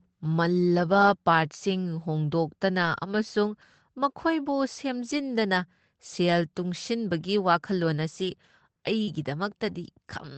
ꯃꯜꯂꯕ ꯄꯥꯔꯠꯁꯤꯡ ꯍꯣꯡꯗꯣꯛꯇꯅ ꯑꯃꯁꯨꯡ ꯃꯈꯣꯏꯕꯨ ꯁꯦꯝꯖꯤꯟꯗꯅ ꯁꯦꯜ ꯇꯨꯡꯁꯤꯟꯕꯒꯤ ꯋꯥꯈꯜꯂꯣꯟ ꯑꯁꯤ ꯑꯩꯒꯤꯗꯃꯛꯇꯗꯤ ꯈꯝ